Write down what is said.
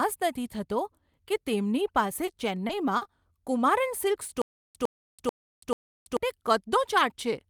નથી થતો કે તેમની પાસે ચેન્નાઈમાં કુમારન સિલ્ક્સ માટે કદનો ચાર્ટ છે.